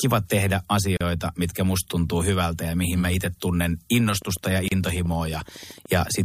kiva tehdä asioita, mitkä musta tuntuu hyvältä ja mihin mä itse tunnen innostusta ja intohimoa ja, ja